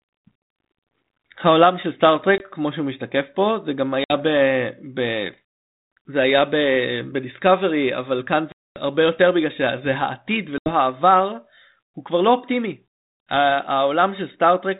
העולם של סטארטרק כמו שהוא משתקף פה זה גם היה ב... ב... זה היה ב... בדיסקאברי אבל כאן זה הרבה יותר בגלל שזה העתיד ולא העבר הוא כבר לא אופטימי. העולם של סטארטרק